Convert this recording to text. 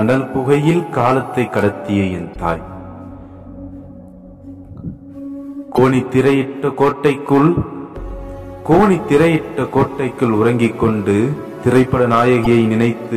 கனல் புகையில் காலத்தை கடத்திய என் தாய் கோணி திரையிட்ட கோட்டைக்குள் கோணி திரையிட்ட கோட்டைக்குள் உறங்கிக் கொண்டு திரைப்பட நாயகியை நினைத்து